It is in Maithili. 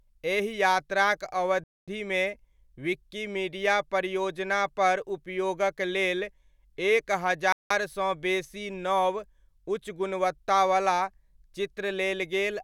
एहि यात्राक अवधिमे विकीमीडिया परियोजनापर उपयोगक लेल एक हजारसँ बेसी नव, उच्च गुणवत्तावला, चित्र लेल गेल